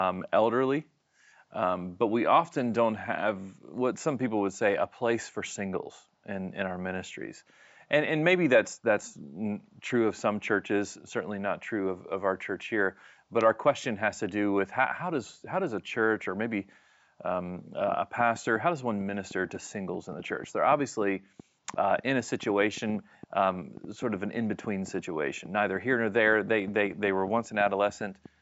um, elderly, um, but we often don't have what some people would say a place for singles in, in our ministries. And, and maybe that's, that's true of some churches, certainly not true of, of our church here. But our question has to do with how, how does, how does a church or maybe um, a pastor, how does one minister to singles in the church? They're obviously uh, in a situation, um, sort of an in between situation, neither here nor there. They, they, they were once an adolescent,